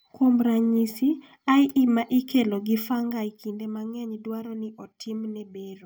Kuom ranyisi, IE ma kelo gi fungi kinde mang�eny dwaro ni otimne bero.